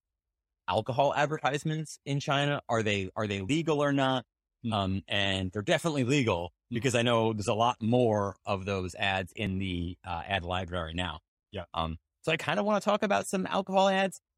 alcohol advertisements in China. Are they are they legal or not? Mm-hmm. Um, and they're definitely legal. Mm-hmm. because I know there's a lot more of those ads in the uh, ad library now. Yeah. Um, so I kind of want to talk about some alcohol ads.